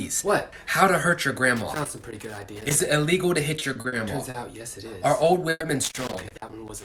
these. What? How to hurt your grandma? Sounds a pretty good ideas. Is it illegal to hit your grandma? Turns out, yes, it is. Are old women strong? Okay, that one wasn't clear.